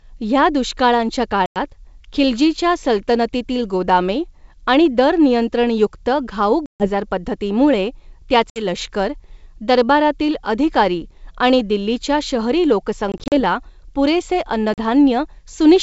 ह्या दुष्काळांच्या काळात, खिलजीच्या सल्तनतीतील गोदामे आणि दरनियंत्रणयुक्त घाऊक बाजारपद्धतीमुळे त्याचे लष्कर, दरबारातील अधिकारी आणि दिल्लीच्या शहरी लोकसंख्येला पुरेसे अन्नधान्य सुनिश्चित